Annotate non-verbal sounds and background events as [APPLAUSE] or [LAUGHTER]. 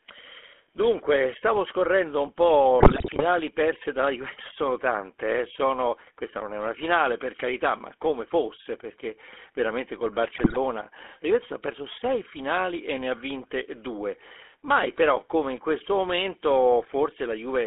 Dunque, stavo scorrendo un po' le finali perse dalla Juventus, [LAUGHS] sono tante, eh. sono, questa non è una finale per carità, ma come fosse, perché veramente col Barcellona la Juventus ha perso sei finali e ne ha vinte due. Mai però, come in questo momento, forse la Juve